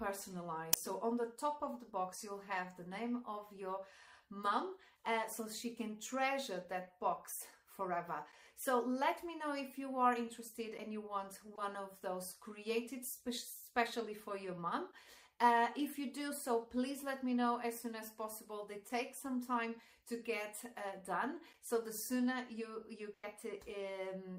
personalized. So on the top of the box, you'll have the name of your mom uh, so she can treasure that box forever. So let me know if you are interested and you want one of those created spe specially for your mom. Uh, if you do so, please let me know as soon as possible. They take some time to get uh, done. So the sooner you, you get um,